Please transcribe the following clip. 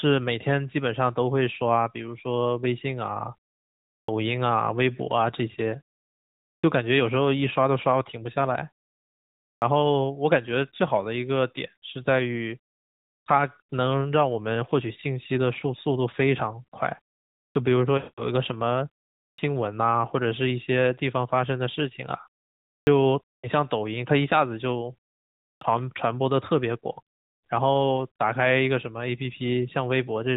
是每天基本上都会刷，比如说微信啊、抖音啊、微博啊这些，就感觉有时候一刷都刷，我停不下来。然后我感觉最好的一个点是在于，它能让我们获取信息的速速度非常快。就比如说一个什么新闻呐、或者是一些地方发生的事情啊，就你像抖音，它一下子就传传播的特别广。然后打开一个什么 APP，像微博这